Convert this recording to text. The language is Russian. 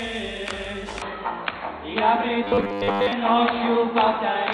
захочешь, я приду к тебе ночью, повторится